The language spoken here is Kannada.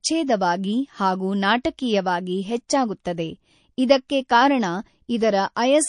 ಯಛ್ಚೇದವಾಗಿ ಹಾಗೂ ನಾಟಕೀಯವಾಗಿ ಹೆಚ್ಚಾಗುತ್ತದೆ ಇದಕ್ಕೆ ಕಾರಣ ಇದರ